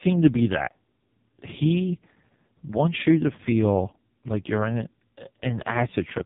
Seem to be that. He wants you to feel like you're in an acid trip